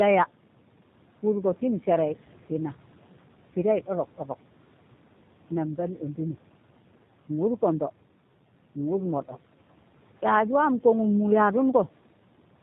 yaya pụụdgọ tịm sẹrẹị tị na, pịdẹị ɗọdọk ɗọdọk, nam gan ọndụnọ, nwụd kọndo,̣ nwụd mọdọ, yaaj wam kọngụm mụ yaadụnọ